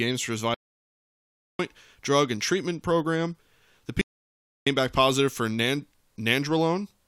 games for his violation joint drug and treatment program. The came back positive for nan- nandrolone,